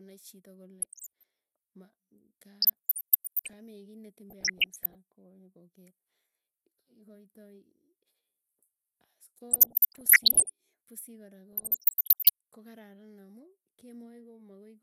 chito kole ma kaa kamiikiiy netembeani eng sang konyokoker. Igoitoi aas ko pusii, pusii kora koo kokararan amuu, kemoi komakoi